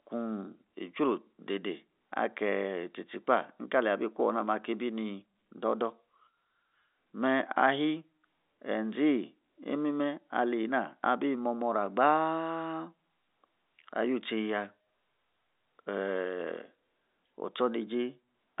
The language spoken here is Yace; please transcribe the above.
kuun itchru dei dei. Akeyi tsi tsi kpa ika aleyi abi kuu ona me ki bii niyi dodor. Me ashi enzei imeme ali eina bi momo ra gbaa ayu cheiya ee otchor neijei